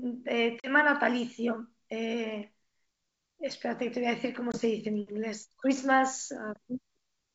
mm, eh, tema natalicio. Eh, espérate, te voy a decir cómo se dice en inglés. Christmas, ah,